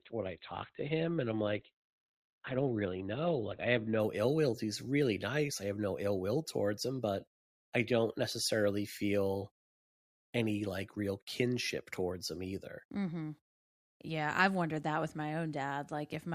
would i talk to him and i'm like i don't really know like i have no ill will he's really nice i have no ill will towards him but I don't necessarily feel any like real kinship towards them either. Mm-hmm. Yeah, I've wondered that with my own dad. Like, if my